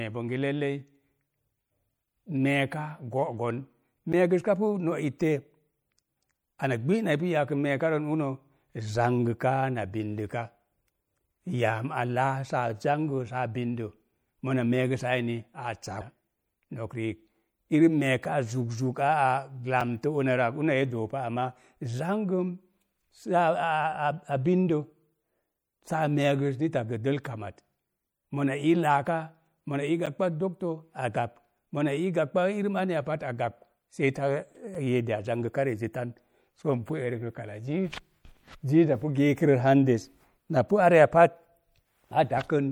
bonge lallai, meeka go'gon. Meegəska pu no’ ittei, ana gbi'na ipu yaakən meeka rən unə, zangəka haa na yaam a laa saa zangə saa mona meegəsaa eni, a accaa aneya. Nok riik irəm meeka zuk zuk aa lamtə umarə ak uno e doopa, amaa zangəm, a saa meegas nita gə dəl kamat. Mona ii laaka, mona ii gagba ‘doctor’ a gagb, mona ii gagba irəm aneya a gagb, mona ii gagba irəm aneya a gagb, seeta zangəka rə ezi. Soo npu erək rə ziiz, ziiza pu geeke rə napu areya pat, a dakən